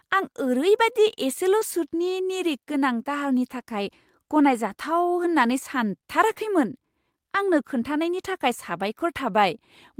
! आं ओरैबायदि एसेल' सुदनि निरिख गोनां दाहारनि थाखाय गनायजाथाव होन्नानै सानथाराखैमोन। आंनो खोनथानायनि थाखाय साबायखर थाबाय,